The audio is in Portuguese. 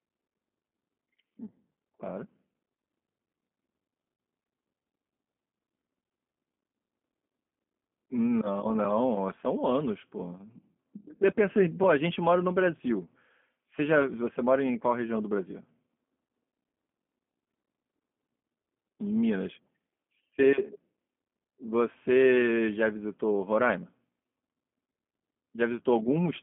claro. Não, não, são anos, pô. Você pensa, em, pô, a gente mora no Brasil. Você já, você mora em qual região do Brasil? Em Minas. Você, você já visitou Roraima? Já visitou algum